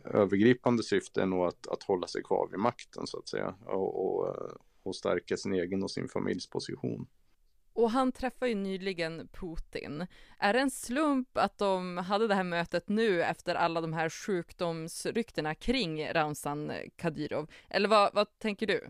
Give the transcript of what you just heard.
övergripande syfte är nog att, att hålla sig kvar vid makten så att säga och, och, eh, och stärka sin egen och sin familjs position. Och han träffade ju nyligen Putin. Är det en slump att de hade det här mötet nu efter alla de här sjukdomsryktena kring Ramzan Kadyrov? Eller vad, vad tänker du?